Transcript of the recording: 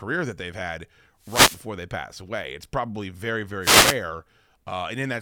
career that they've had right before they pass away? It's probably very, very rare. Uh, and in that